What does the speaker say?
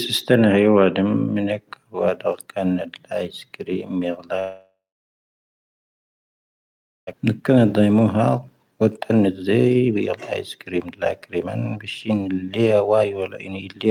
ⵙⵉⵙⵜⴰⵏⵀⴰ ⵢⴰⵡⴰⴷ ⵎⵏⴰⴽ ⵡⴰ ⴷⴰⵡ ⴽⴰⵏ ⴰⵍⴰ ⵉcⴻ cⵔⴻⴰⵎ ⵎⴻⵡ ⴷⴰ ⴽⴰⵔⴻⴻⴱ. ⵏⴰⴽⵓ ⴰⵏ ⴷⵀⴰⵉⵎⵓⵀⴰⴰ, ⵡoⵜⴰⵏ ⵏⵉⵣⵣⴻⵉ ⵡⴻ ⴰⵍⴰ ⵉcⴻ cⵔⴻⴰⵎ ⵎⴻⵡ ⴷⴰ ⴽⴰⵔⴻⴻⴱ. ⴱⵉⵙⵀⵉⵏ ⵍⵉⵢⴰ ⵡⴰ ⵢⴰⵡⴰⵏ, ⵉⵏⵉ ⵍⵉⵢⴰ ⵡⴰ